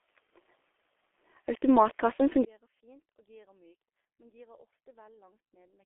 Automatkassen fungerer fint og girer mykt, men girer ofte vel langt ned